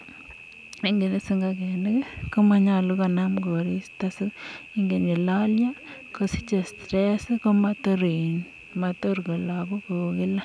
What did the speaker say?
ingen iss ingokenik komonyolu konam koristo, ingen ye lolyo kosiche stress komotor kologu kou kila,